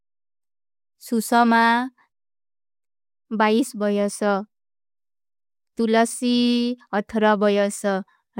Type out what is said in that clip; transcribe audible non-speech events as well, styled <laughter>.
<hesitation> ସୁସମା ବାଈସ ବଯାଂସଃ ତୁଲଶୀ ଅଥରା ବଯାଂସଃ